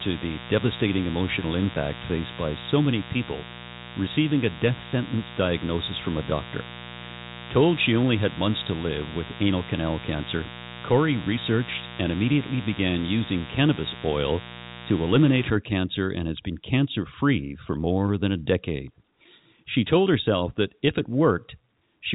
to the devastating emotional impact faced by so many people receiving a death sentence diagnosis from a doctor. Told she only had months to live with anal canal cancer, Corrie researched and immediately began using cannabis oil to eliminate her cancer and has been cancer free for more than a decade. She told herself that if it worked, she